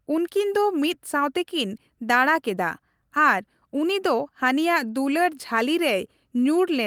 ᱩᱱᱠᱤᱱ ᱫᱚ ᱢᱤᱫᱥᱟᱶ ᱛᱮᱠᱤᱱ ᱫᱟᱲᱟ ᱠᱮᱫᱟ ᱟᱨ ᱩᱱᱤ ᱫᱚ ᱦᱟᱱᱤᱭᱟᱜ ᱫᱩᱞᱟᱹᱲ ᱡᱷᱟᱹᱞᱤ ᱨᱮᱭ ᱧᱩᱨ